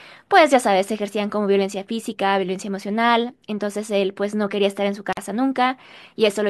pues ya sabes, ejercían como violencia física, violencia emocional. Entonces él pues no quería estar en su casa nunca. Y eso lo